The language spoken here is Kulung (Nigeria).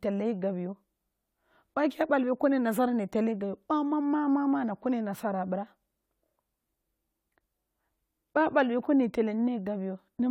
tella yi gab yo, ba kya yo, bamma ma ma ma na kune nasara bira, ɓa ɓal bi kun ni tele nini gab iyo